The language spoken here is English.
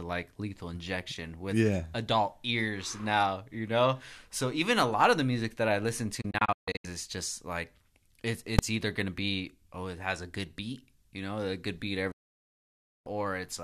like lethal injection with yeah. adult ears now you know so even a lot of the music that i listen to nowadays is just like it's it's either gonna be oh it has a good beat you know a good beat everything or it's